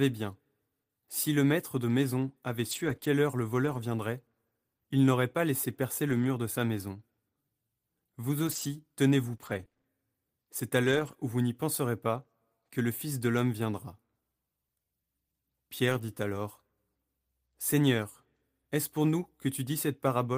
bien, si le maître de maison avait su à quelle heure le voleur viendrait, il n'aurait pas laissé percer le mur de sa maison. Vous aussi, tenez-vous prêts. C'est à l'heure où vous n'y penserez pas que le Fils de l'homme viendra. Pierre dit alors Seigneur, est-ce pour nous que tu dis cette parabole